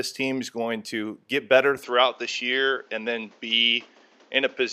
this team is going to get better throughout this year and then be in a